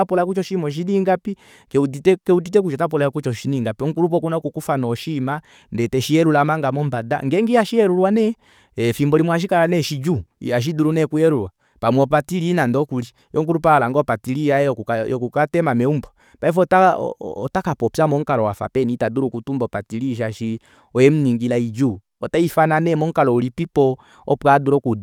pula kutya oshinima oshina ingapi keudite keudite kutya otapula kutya oshina ingapi omukulupe okuna nee okukufa manga oshiima ndee teshiyelula manga mombada ngenge ihashiyelulwa nee efimbo limwe ohashikala nee shidjuu iha shidulu nee okuyelulwa pamwe opatrii nande kuli yee omulupe ahala ngoo o patrii yaye yoku ka yoku katema meumbo paife ota otakapopya momukalo wafa peni itadulu ita dulu okutumba opatri shashi oyemungila idjuu ota ifana nee momukalo ulipipo opo adule